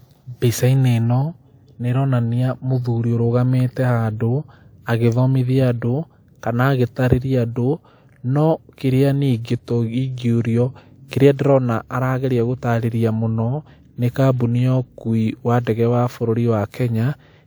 Mbica-inĩ ĩno nĩ ĩronania mũthuri ũrũgamite handũ agĩthomithia andũ kana agĩtarĩrĩria andũ. No kĩrĩa niĩ ingĩ ũrio kĩria arageria gũtarĩrĩria mũno nĩ kambuni ya ũkui ya ndege ya bũrũri wa Kenya